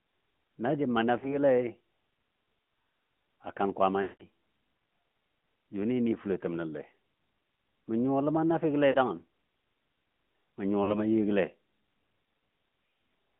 na jə maa nafigɔle a kan kwaamani jʊni ni fulotəm nəlle. Mə nyuwa ləma nafigɔle dagən mə nyuwa ləma yegɔle,